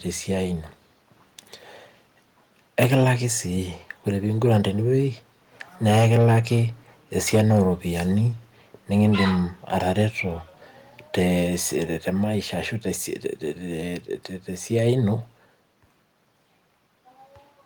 tesiai ino. Ekilaki sii. Ore pee engurran tene wueji naa ekilaki esiana oropiyiani nikindim atareto temaisha ashu tesiai ino